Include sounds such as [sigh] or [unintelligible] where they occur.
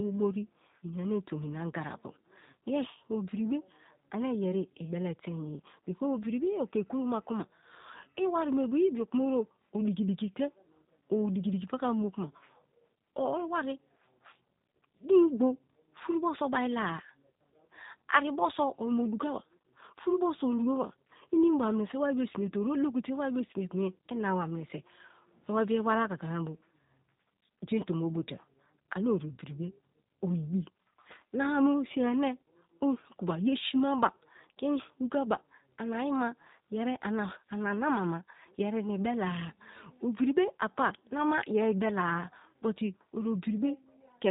obori ni ane tomi na anga apu ye obiribe ane yeri ibeletein ye i wari me bo i ibiokuma odigi-digi te odigi-digi pakambo kuma o iwari din bu furubo so o inbo dugaba inimiba meneso, wari bo sime te [unintelligible] o oloku kuma i wari bo sime kuma ina-a ba mineso, i bu obiya i wari akaka me bo jein tombo bote ani ori obiribe o ibi. Nama be osiye ane olokuba ye simaba, kini duga ba, ana ayi ma yeri ana nama ma yeri ini-bela-a obiribe a pa nama yeri i bela-a but ori obiribe ke